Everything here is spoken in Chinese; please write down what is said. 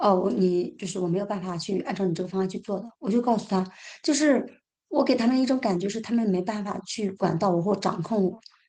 哦，我你就是我没有办法去按照你这个方案去做的。我就告诉他，就是我给他们一种感觉是他们没办法去管到我或掌控我。